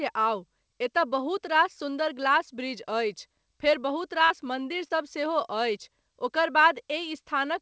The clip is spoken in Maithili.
आउ, एतय बहुत रास सुन्दर ग्लास ब्रिज अछि, फेर बहुत रास मन्दिरसब सेहो अछि, ओकर बाद एहि स्थानक